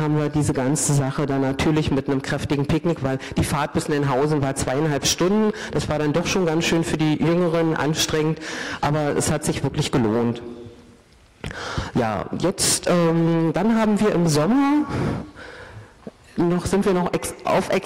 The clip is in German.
haben wir diese ganze Sache dann natürlich mit einem kräftigen Picknick, weil die Fahrt bis in den Hausen war zweieinhalb Stunden. Das war dann doch schon ganz schön für die Jüngeren anstrengend, aber es hat sich wirklich gelohnt. Ja, jetzt, ähm, dann haben wir im Sommer noch sind wir noch ex auf